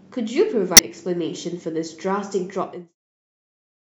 could you provide explanation for this drastic drop in service